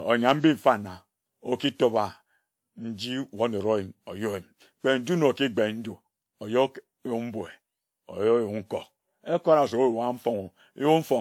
onyam mbi mgfana okitopa nji-wae onoro oyim oyor yim kpe nju nor okigbe nju oyuk yun mbuea oyuk yun nkok ekora se owa mfong yor mfong